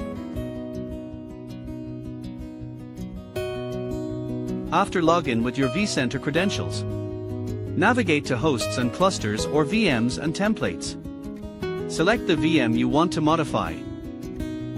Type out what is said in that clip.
After login with your vCenter credentials, navigate to Hosts and Clusters or VMs and Templates. Select the VM you want to modify.